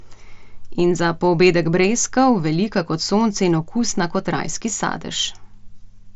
In za poobedek breskev, velika kot sonce in okusna kot rajski sadež.